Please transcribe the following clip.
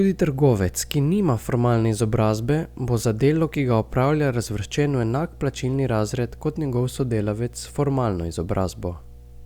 Tudi trgovec, ki nima formalne izobrazbe, bo za delo, ki ga opravlja, razvrščen v enak plačilni razred, kot njegov sodelavec s formalno izobrazbo.